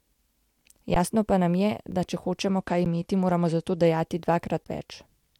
Jasno pa nam je, da če hočemo kaj imeti, moramo za to dajati dvakrat več.